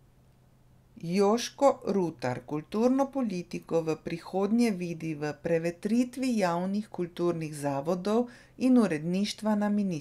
Jožko Rutar kulturno politiko v prihodnje vidi v prevetritvi javnih kulturnih zavodov in uradništva na